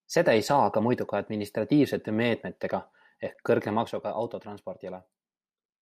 Seda ei saa aga muidu kui administratiivsete meetmetega ehk kõrge maksuga autotranspordile.